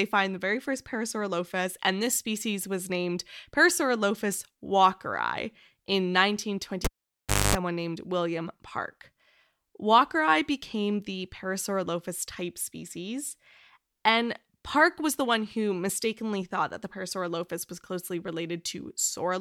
find the very first Parasaurolophus, and this species was named Parasaurolophus walkeri in 1922 someone named William Park. Walkeri became the Parasaurolophus type species, and Park was the one who mistakenly thought that the Parasaurolophus was closely related to